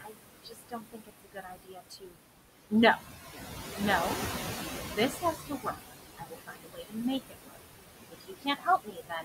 I just don't think it's a good idea to. No. No. This has to work. I will find a way to make it work. If you can't help me, then.